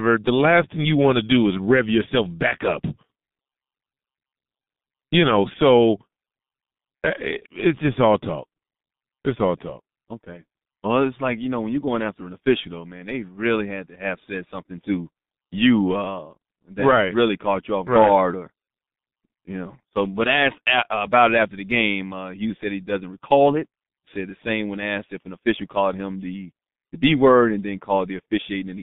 the last thing you want to do is rev yourself back up you know, so eh, eh, it's just all talk. It's all talk. Okay. Well, it's like you know when you're going after an official though, man, they really had to have said something to you uh, that right. really caught you off right. guard, or you know. So, but asked a- about it after the game, uh, Hughes said he doesn't recall it. Said the same when asked if an official called him the the B word and then called the officiating in the